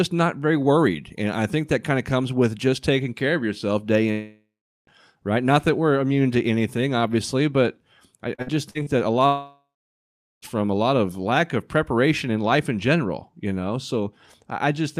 not very worried, and I think that kind of comes with just taking care of yourself day right? Not that we're immune to anything, obviously, but I, I, just think that a lot from a lot of lack of preparation in life in general, you know? So I, I just